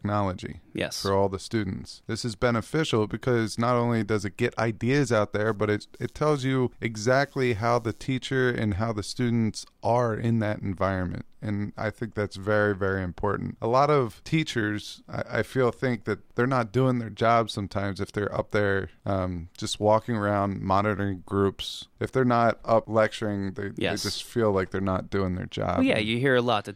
technology yes. for all the students. This is beneficial because not only does it get ideas out there, but it, it tells you exactly how the teacher and how the students are in that environment. And I think that's very, very important. A lot of teachers, I, I feel, think that they're not doing their job sometimes if they're up there um, just walking around monitoring groups. If they're not up lecturing, they, yes. they just feel like they're not doing their job. Well, yeah, you hear a lot that